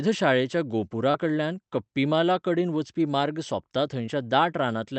वेधशाळेच्या गोपुरां कडल्यान कप्पीमाला कडेन वचपी मार्ग सोंपता थंयच्या दाट रानांतल्यान